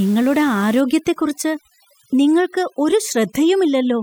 നിങ്ങളുടെ ആരോഗ്യത്തെക്കുറിച്ച് നിങ്ങള്‍ക്ക് ഒരു ശ്രദ്ധയുമില്ലല്ലോ!